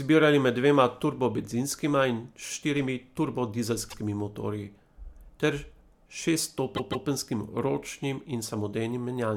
izbirali med dvema turbo bencinskima in štirimi turbo dizelskimi motorji, ter šeststopenjskim ročnim in samodejnim